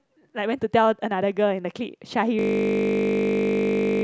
like went to tell another girl in the clique Shahira